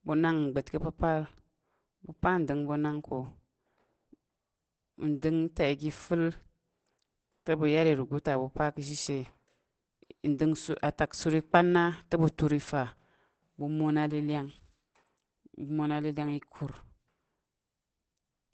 ɓu nak ngɓət ka̱ apəpal, ɓu pa ndəng ɓu nak ko. Nɗəng ta iga ifel te ɓu yar irugu ta ɓu pa ka̱shishe ndəng nsur, atak sur i kpan na te ɓu tur ifa, ɓu mwong a ləlyang ɓu mwong a ləlyang ikur